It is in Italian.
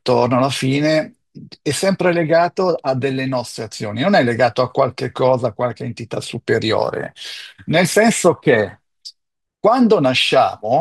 attorno alla fine è sempre legato a delle nostre azioni, non è legato a qualche cosa, a qualche entità superiore. Nel senso che quando nasciamo,